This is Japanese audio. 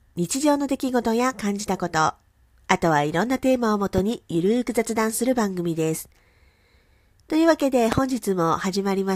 日常の出来事や感じたこと、あとはいろんなテーマをもとにゆるーく雑談する番組です。というわけで本日も始まりま